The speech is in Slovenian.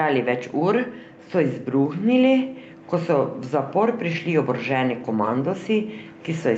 trajali več ur, so izbruhnili, ko so v zapor prišli oboroženi komandosi, ki so